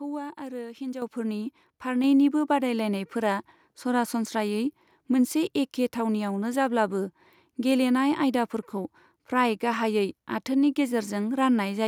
हौवा आरो हिनजावफोरनि फारनैनिबो बादायलायनायफोरा सरासनस्रायै मोनसे एखे थावनियावनो जाब्लाबो, गेलेनाय आयदाफोरखौ फ्राय गाहायै आथोननि गेजेरजों रान्नाय